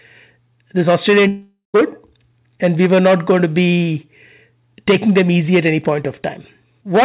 this Australian good and we were not going to be taking them easy at any point of time. What